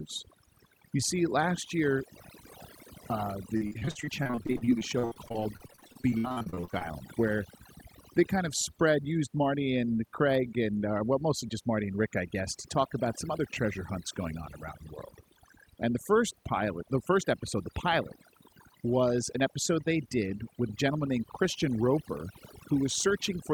You see, last year, uh, the History Channel debuted a show called Beyond Oak Island, where they kind of spread, used Marty and Craig, and uh, well, mostly just Marty and Rick, I guess, to talk about some other treasure hunts going on around the world. And the first pilot, the first episode, the pilot, was an episode they did with a gentleman named Christian Roper who was searching for